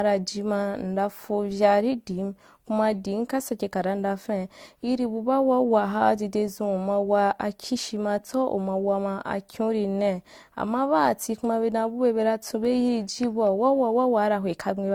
jima nafo vyaa kidmin kuma dim ka sake kana nda paní, yiri bu baa wawa han dedezun uma wa akishima tsau uma wama akin’u ri nai, amma baati kuma bedan bube bena tsunbe yiri ji, bva wawa wawaa ra hwe kaghe